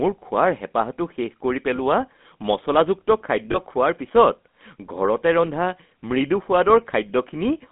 মোৰ খোৱাৰ হেপাঁহটো শেষ কৰি পেলোৱা মচলাযুক্ত খাদ্য খোৱাৰ পাছত, ঘৰতে ৰন্ধা মৃদু সোৱাদৰ খাদ্যখিনি